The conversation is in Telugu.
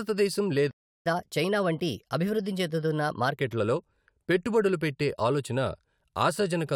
భారతదేశం లేదా చైనా వంటి అభివృద్ధి చెందుతున్న మార్కెట్లలో పెట్టుబడులు పెట్టే ఆలోచన ఆశాజనకంగా